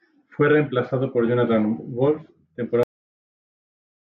Fue reemplazado por Jonathan Wolfe temporalmente